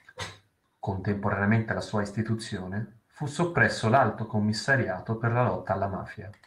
Contemporaneamente alla sua istituzione fu soppresso l'Alto Commissariato per la lotta alla mafia.